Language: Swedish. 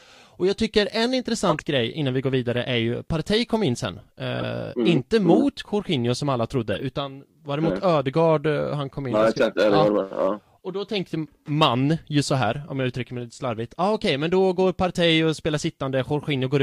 Och jag tycker en intressant grej innan vi går vidare är ju, Partey kom in sen. Eh, mm. Inte mm. mot Jorginho som alla trodde, utan var det mot Ödegaard eh, han kom in? Ja, exakt, Ödegard ja. Och då tänkte man ju så här, om jag uttrycker mig lite slarvigt. Ah, okej, okay, men då går Partey och spelar sittande, Jorginho går